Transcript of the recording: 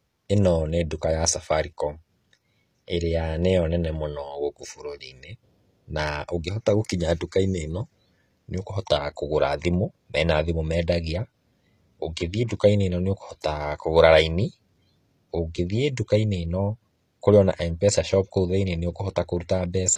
Ĩno nĩ nduka ya Safaricom, ĩrĩa nĩyo nene mũno gũkũ bũrũri-inĩ. Na ũngĩhota gũkinya nduka-inĩ ĩno, nĩ ũkũhota kũgũra thimũ, mena thimũ mendagia, ũngĩthiĩ nduka-inĩ ĩno nĩ ũkũhota kũgũra raini, ũngĩthiĩ nduka-inĩ ĩno kũrĩo na M-pesa shop kũu thĩini, nĩũkũhota kũruta mbeca,